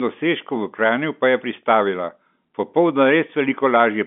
dosežku v Kranju pa je pristavila: "Popoldan res veliko lažje